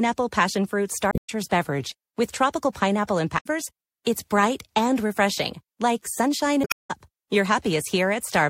pineapple passion fruit Starbucks refreshers beverage with tropical pineapple and flavors. It's bright and refreshing, like sunshine cup. Your happy is here at